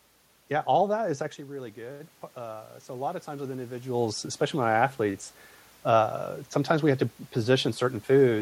Yeah, all that is actually really good. Uh, so a lot of times with individuals, especially my athletes, uh, sometimes we have to position certain foods